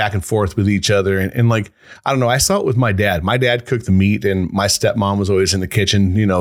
back and forth with each other. And, and, like, I don't know, I saw it with my dad. My dad cooked the meat, and my stepmom was always in the kitchen, you know,